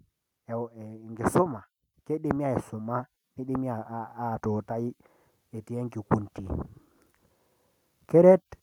eimu enkisuma ,keidimi aisuma neidimi atuutai etii enkikunti,